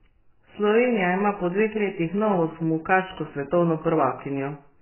Slovenija ima po dveh letih novo smukaško svetovno prvakinjo!